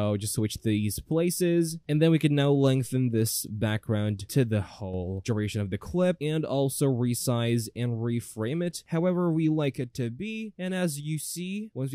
just switch these places. And then we can now lengthen this background to the whole duration of the clip and also resize and reframe it however we like it to be. And as you see, once